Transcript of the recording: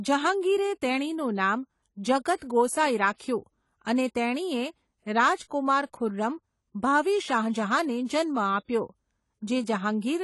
જહાંગીરે તેણીનું નામ જગત ગોસાઈ રાખ્યું અને તેણીએ રાજકુમાર ખુર્રમ, ભાવિ શાહજહાંને જન્મ આપ્યો, જે જહાંગીરના